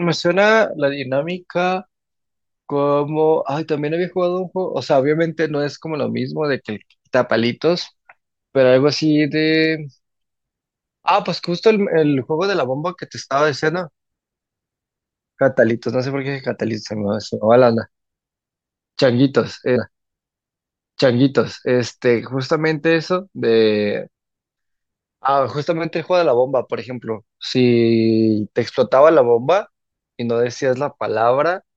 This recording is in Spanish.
me suena la dinámica. Como, ay, también había jugado un juego, o sea, obviamente no es como lo mismo de que el tapalitos, pero algo así de, ah, pues justo el, el juego de la bomba que te estaba diciendo, Catalitos, no sé por qué dije Catalitos, se me va se me va la onda, Changuitos, este, justamente eso de, ah, justamente el juego de la bomba, por ejemplo, si te explotaba la bomba y no decías la palabra,